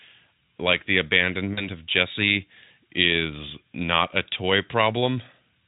like the abandonment of Jesse is not a toy problem.